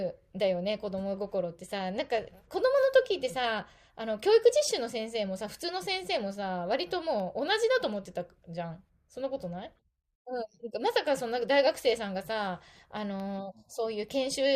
るんだよね子供心ってさなんか子供の時ってさあの教育実習の先生もさ普通の先生もさ割ともう同じだと思ってたじゃんそんなことないうん、なんかまさかそのなんか大学生さんがさ、あのーそういう研修っ